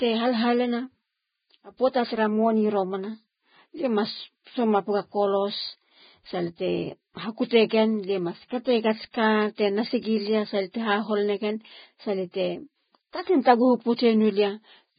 e halhalina. a poata tara money romana. lie mas somapiga kolos salia te hakutegen. lie mas kateyegats kate nasegilia salia te hahol negen. salia te taten taguhu pouts eno lia